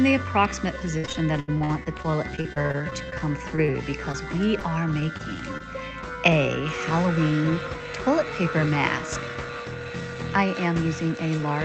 the approximate position that I want the toilet paper to come through because we are making a Halloween toilet paper mask. I am using a large